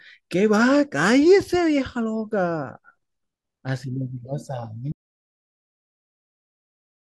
¿qué va? Cállese, vieja loca. Así lo pasa,